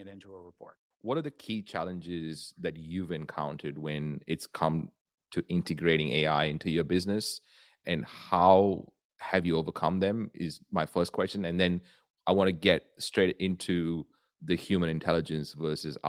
it into a report what are the key challenges that you've encountered when it's come to integrating AI into your business and how have you overcome them is my first question and then I want to get straight into the human intelligence versus